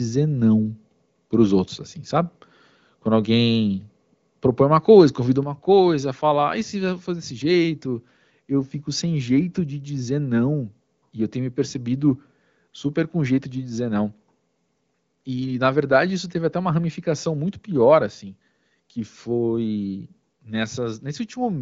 dizer não para os outros assim, sabe? Quando alguém propõe uma coisa, convida uma coisa, fala, e se fazer desse jeito, eu fico sem jeito de dizer não. E eu tenho me percebido super com jeito de dizer não. E na verdade isso teve até uma ramificação muito pior assim, que foi nessas nesse último